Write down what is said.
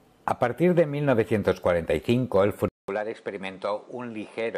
A partir de 1945, el funicular experimentó un ligero